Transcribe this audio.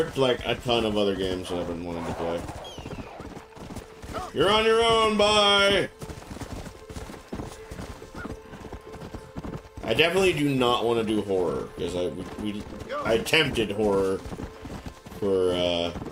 like a ton of other games that I've been wanting to play. You're on your own, bye! I definitely do not want to do horror, because I, we, we, I attempted horror for uh,